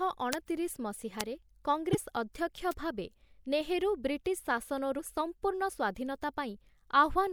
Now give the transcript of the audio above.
ଅଣତିରିଶ ମସିହାରେ କଂଗ୍ରେସ ଅଧ୍ୟକ୍ଷ ଭାବେ ନେହେରୁ ବ୍ରିଟିଶ୍‌ ଶାସନରୁ ସମ୍ପୂର୍ଣ୍ଣ ସ୍ୱାଧୀନତା ପାଇଁ ଆହ୍ୱାନ